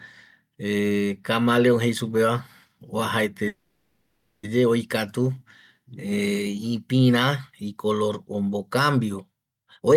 Camaleon jei supe va uajaete ye oikatu ipira i color ombo cambio uesa